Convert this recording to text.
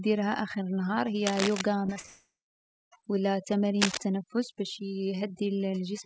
يديرها آخر النهار هي يوغا مسائية و لا تمارين التنفس باش يـ يهدي الـ الجسم